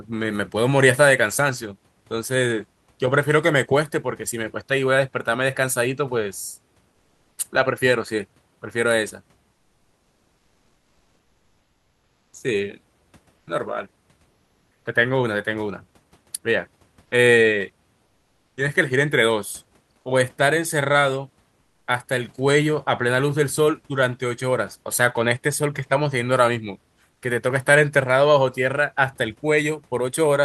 Me, me puedo morir hasta de cansancio. Entonces, yo prefiero que me cueste, porque si me cuesta y voy a despertarme descansadito, pues la prefiero, sí. Prefiero esa. Sí, normal. Te tengo una, te tengo una. Vea, eh, tienes que elegir entre dos. O estar encerrado hasta el cuello a plena luz del sol durante ocho horas. O sea, con este sol que estamos teniendo ahora mismo, que te toca estar enterrado bajo tierra hasta el cuello por ocho